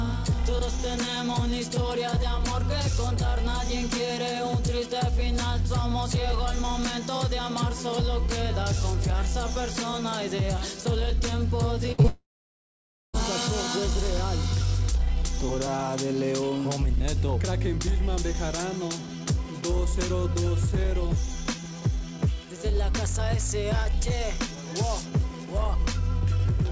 Todos tenemos una historia de amor que contar, nadie quiere un triste final. Somos ciegos al momento de amar, solo queda confiar esa persona idea, solo el tiempo dirá. es real. Dora de León crack Kraken Bisman Bejarano 2020 Desde la casa SH Wow, wow